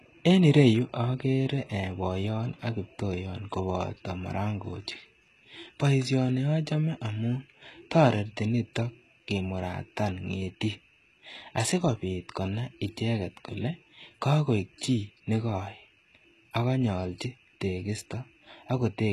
En ireyu agere ee boiyon ak kiptoyon kobato marangochik. Boisioni achame amun toreti niton kimuratan ngetik asikopit konai icheget kole, kagoek chi nekagoet ak kagonyalji tegisto agotegisis